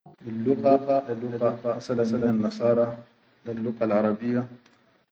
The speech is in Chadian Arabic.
hil lugga le higga nasalan minan nasara lel luggal arabiya